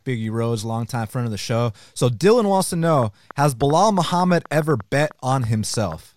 Biggie Rhodes, longtime friend of the show. So Dylan wants to know: Has Belal Muhammad ever bet on himself?